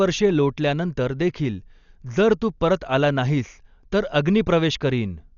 वर्षे लोटल्यानंतर देखील जर तू परत आला नाहीस तर अग्निप्रवेश करीन.